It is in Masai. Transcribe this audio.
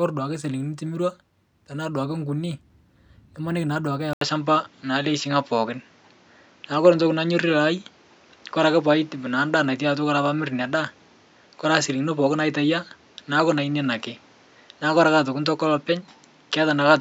kore naduo shilingini nitimirua tanaduake nkuni imaniki na eyawa olchamba naduo pookin neaku ore entoki nanyorie olalai ore ake paidip enda natii atua ore pamir ina daa ore asili pookin naitawuo neaku nainei ake ore entoki olopeny keeta